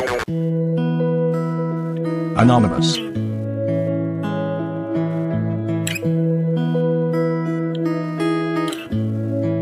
Anonymous.